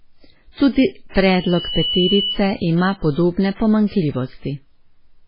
Tudi predlog peterice ima podobne pomanjkljivosti.